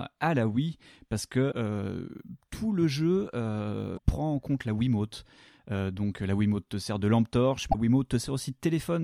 à la Wii parce que euh, tout le jeu prend en compte la Wiimote. Euh, donc la Wiimote te sert de lampe torche, Wiimote te sert aussi de téléphone,